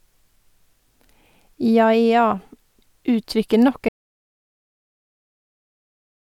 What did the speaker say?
IAEA uttrykker nok